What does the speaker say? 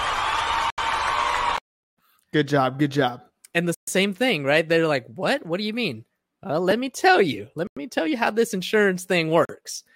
Good job. Good job. And the same thing, right? They're like, what? What do you mean? Uh, let me tell you. Let me tell you how this insurance thing works,